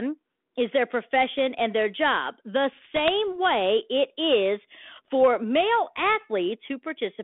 is their profession and their job, the same way it is for male athletes who participate